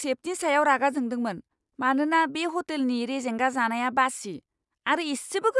सेफनि सायाव रागा जोंदोंमोन, मानोना बे ह'टेलनि रेजेंगा जानाया बासि आरो इसेबो